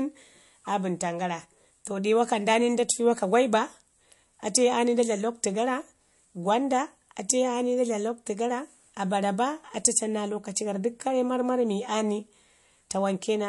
aa bəntan gara. To dai waka nda ni nda təfi waka gwaiba atu ye aa ni da dlamu lakwtu gare, gwanda atu ye ani da dlami lakwtu gara, abaiba, atu cam naa lokaci